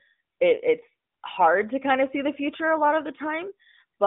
it, it's hard to kind of see the future a lot of the time.